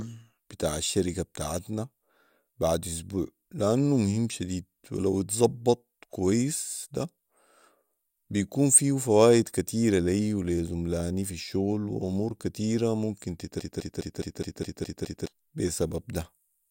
بتاع الشركه بتاعتنا بعد اسبوع لانه مهم شديد وولو اتظبط كويس ده بيكون فيه فوايد كتيره لي ولي زملاني في الشغل وامور كتيره ممكن تترتب بي سبب ده